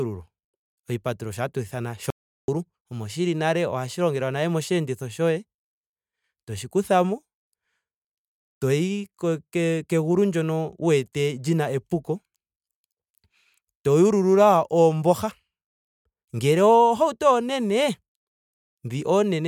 oshipatuluulo shi hatu ithana shomagulu. Omo shili nale. ohashi longelwa nale mosheenditho shoye. toshi kutha mo. toyi ke- kegulu ndyono wu wete lina epuko. to yululula oomboha. Ngele ohauto onene. dhi oonene